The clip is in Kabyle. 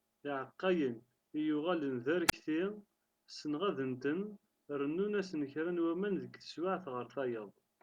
Iεeqqayen i yuγalen d arekti, senγadent-ten, rennunt-asen kra n waman deg teswiεet γer tayeḍ.